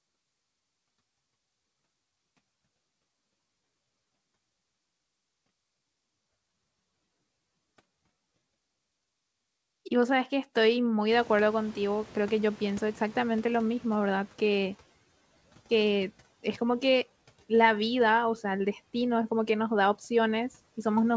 Y vos sabes que estoy muy de acuerdo contigo, creo que yo pienso exactamente lo mismo, ¿verdad? Que que es como que la vida, o sea, el destino es como que nos da opciones y somos